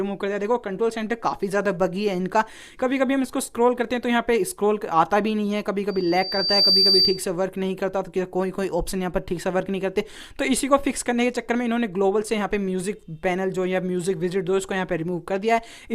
remove move कर दिया देखो कंट्रोल सेंटर काफ़ी ज़्यादा बगी है इनका कभी कभी हम इसको स्क्रॉल करते हैं तो यहाँ पे स्क्रॉल आता भी नहीं है कभी कभी लैग करता है कभी कभी ठीक से वर्क नहीं करता तो कोई कोई ऑप्शन यहाँ पर ठीक से वर्क नहीं करते तो इसी को फिक्स करने के चक्कर में इन्होंने ग्लोबल से यहाँ पर म्यूजिक पैनल जो या म्यूजिक विजिट दो इसको यहाँ पर रिमूव कर दिया है